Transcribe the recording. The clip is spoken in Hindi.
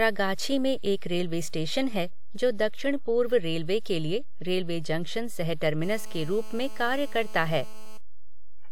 संतरागाछी में एक रेलवे स्टेशन है जो दक्षिण पूर्व रेलवे के लिए रेलवे जंक्शन सह टर्मिनस के रूप में कार्य करता है।